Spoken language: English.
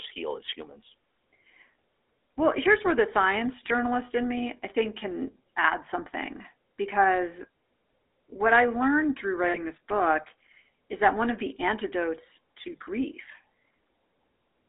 heal as humans? Well, here's where the science journalist in me, I think, can add something because what I learned through writing this book is that one of the antidotes to grief